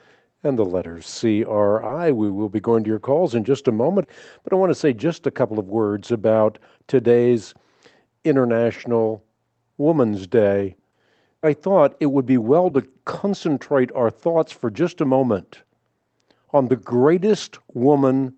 and the letter CRI. We will be going to your calls in just a moment, but I want to say just a couple of words about today's International Women's Day. I thought it would be well to concentrate our thoughts for just a moment on the greatest woman